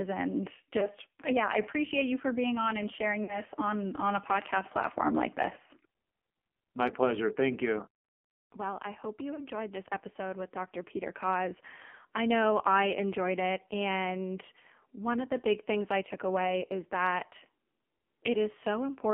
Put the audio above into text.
and just yeah, I appreciate you for being on and sharing this on on a podcast platform like this. My pleasure. Thank you. Well, I hope you enjoyed this episode with Dr. Peter Koz. I know I enjoyed it. And one of the big things I took away is that it is so